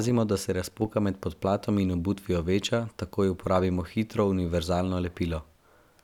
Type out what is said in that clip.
opazimo, da se razpoka med podplatom in obutvijo veča, takoj uporabimo hitro univerzalno lepilo.